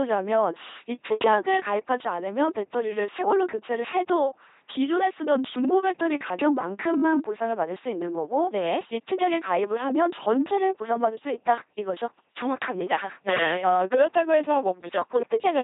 해보자면 이 특약을 가입하지 않으면 배터리를 새 걸로 교체를 해도 기존에 쓰던 중고 배터리 가격만큼만 보상을 받을 수 있는 거고 네. 이 특약에 가입을 하면 전체를 보상받을 수 있다 이거죠. 정확합니다. 네. 어, 그렇다고 해서 뭐 무조건 특약을